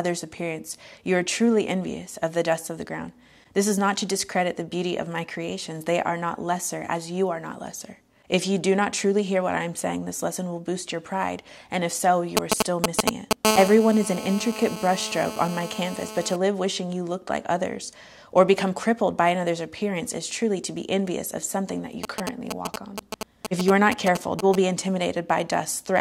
others' appearance, you are truly envious of the dust of the ground. This is not to discredit the beauty of my creations. They are not lesser, as you are not lesser. If you do not truly hear what I am saying, this lesson will boost your pride, and if so, you are still missing it. Everyone is an intricate brushstroke on my canvas, but to live wishing you looked like others or become crippled by another's appearance is truly to be envious of something that you currently walk on. If you are not careful, you will be intimidated by dust,